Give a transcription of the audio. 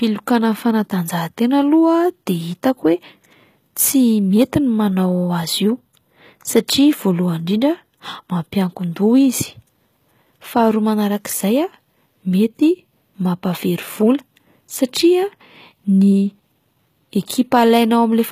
filokana amin'ny fantanjahantena aloha de hitako hoe tsy mety ny manao azy io satria voalohany indrindra mampiankin-doha izy, faharoa manarak'izay a mety mampavery vola satria ny ekipa alainao amin'ilay